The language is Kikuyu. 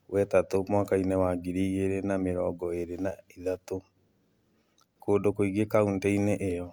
wetatũ, mwaka-inĩ wa ngiri igĩrĩ na mĩrongo ĩrĩ na ĩtatũ, kũndũ kũingĩ kauntĩ-inĩ ĩyo.